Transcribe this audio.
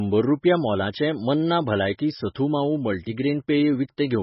शंबर रुपया मोलाचें मन्ना भलायकी सथु मावू मल्टीग्रेन पेय विकतें